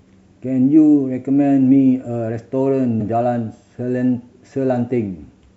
can you recommend me a restaurant Jalan Selanting